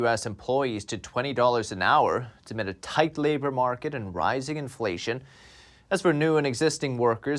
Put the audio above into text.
U.S. employees to $20 an hour to meet a tight labor market and rising inflation. As for new and existing workers